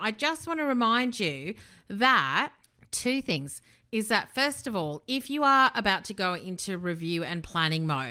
I just want to remind you that two things is that first of all, if you are about to go into review and planning mode,